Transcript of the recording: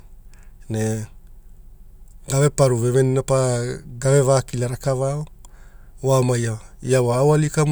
ne gave para vevenina pa, gave vaikila rakavao. Vo oma iwa aoali kamuna